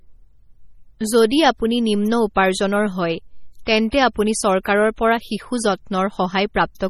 যদি আপুনি নিম্ন উপাৰ্জনৰ হয় তেন্তে আপুনি চৰকাৰৰ পৰা শিশু যত্নৰ সহায় প্ৰাপ্ত